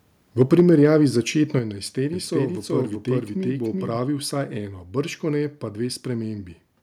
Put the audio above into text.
V primerjavi z začetno enajsterico v prvi tekmi bo opravil vsaj eno, bržkone pa dve spremembi.